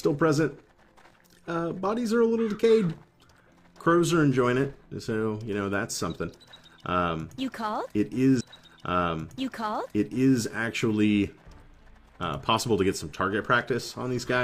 still present. Uh, bodies are a little decayed. Crows are enjoying it, so, you know, that's something. Um, you called? It is actually uh, possible to get some target practice on these guys.